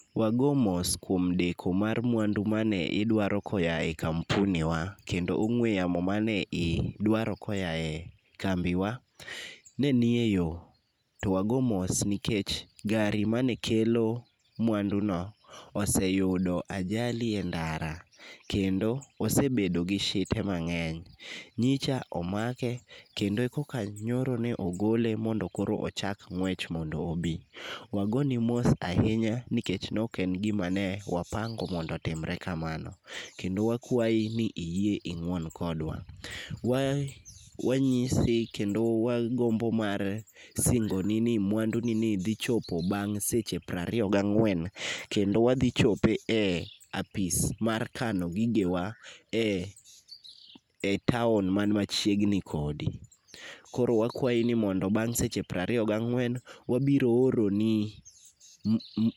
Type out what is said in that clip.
Wago mos kuom deko mar mwandu mane idwaro koya e kampuni wa ,kendo ong'we yamo mane idwaro koya e kambiwa ,ne nie yo, to wago mos nikech gari mane kelo mwanduno oseyudo ajali e ndara, kendo osebedo gi shite mang'eny. Nyicha omake, kendo koka nyoro ogole mondo koro ochak ng'wech mondo obi. Wagoni mos ahinya nikech noken gima ne wapango mondo otimre kamano. Kendo wakawayi ni iyie ing'uon kodwa. Wanyise kendo wagombo mar singoni ni mwandunini dhi chopo bang' seche prariyo gang'wen. Kendo wadhi chope e apis mar kano gigewa e town man machiegni kodi. Koro wakwayi ni mondo bang' seche pariyo ga ng'wen, wabiro oro ni